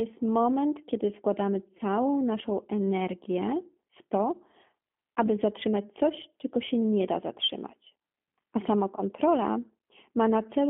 jest moment, kiedy wkładamy całą naszą energię w to, aby zatrzymać coś, czego się nie da zatrzymać. A samokontrola ma na